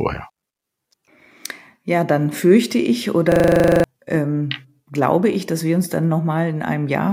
vorher. Ja, dann fürchte ich oder ähm, glaube ich, dass wir uns dann nochmal in einem Jahr